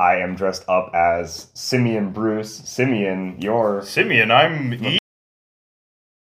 I am dressed up as Simeon Bruce. Simeon, you're. Simeon, I'm